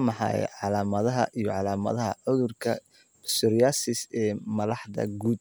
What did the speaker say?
maxay calaamadaha iyo calaamadaha cudurka psoriasis ee malaxda guud?